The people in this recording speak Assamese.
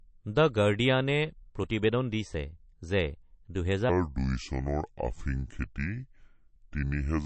দ্য গাৰ্ডিয়ানে প্ৰতিবেদন দিছে যে ২০০২ চনৰ আফিম খেতি